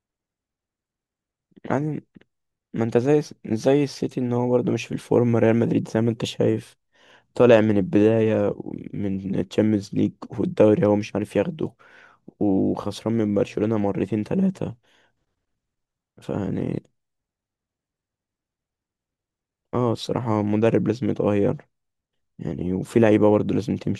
يعني ما انت زي زي السيتي ان هو برضو مش في الفورم ريال مدريد زي ما انت شايف طالع من البداية من تشامبيونز ليج والدوري هو مش عارف ياخده وخسران من برشلونة مرتين تلاتة فيعني اه الصراحة مدرب لازم يتغير يعني وفي لعيبة برضه لازم تمشي